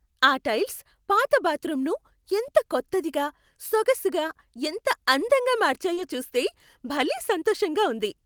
ఆ టైల్స్ పాత బాత్రూమ్ను ఎంత కొత్తదిగా, సొగసుగా, ఎంత అందంగా మార్చాయో చూస్తే భలే సంతోషంగా ఉంది.